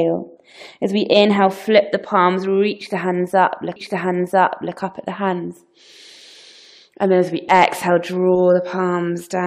As we inhale, flip the palms, reach the hands up, look up at the hands. And then as we exhale, draw the palms